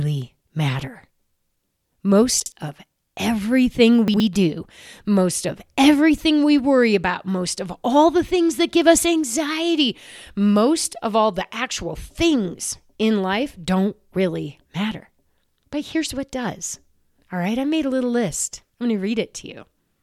really matter. Most of everything we do, most of everything we worry about, most of all the things that give us anxiety, most of all the actual things in life don't really matter. But here's what does. All right, I made a little list. I'm going to read it to you.